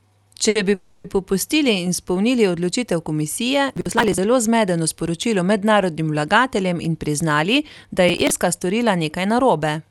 Če bi popustili in izpolnili odločitev komisije, bi poslali zelo zmedeno sporočilo mednarodnim vlagateljem in priznali, da je Irska storila nekaj narobe.